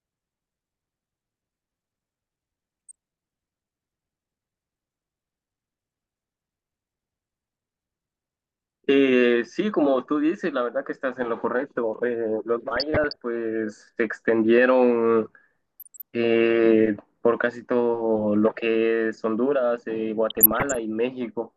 Eh, sí, como tú dices, la verdad que estás en lo correcto. Eh, los mayas pues se extendieron eh, por casi todo lo que es Honduras, eh, Guatemala y México.